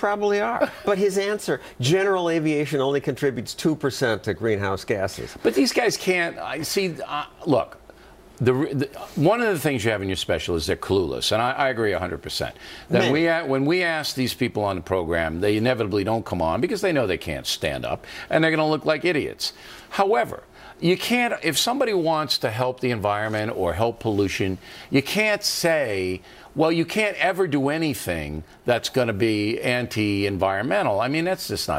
probably are. but his answer General aviation only contributes 2% to greenhouse gases. But these guys can't, I see, uh, look, the, the, one of the things you have in your special is they're clueless, and I, I agree 100%. That we, when we ask these people on the program, they inevitably don't come on because they know they can't stand up, and they're going to look like idiots. However, you can't, if somebody wants to help the environment or help pollution, you can't say, well, you can't ever do anything that's going to be anti-environmental. I mean, that's just not